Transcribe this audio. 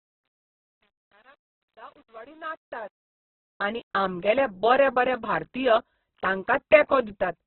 दलाल शेतकारांक दिसाउजवाडीं नाडटात. आनी आमगेले बरे बरे भारतीय तांकां तेंको दितात.